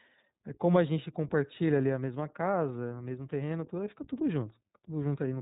É Como a gente compartilha ali a mesma casa, o mesmo terreno, tudo, aí fica tudo junto. Tudo junto aí no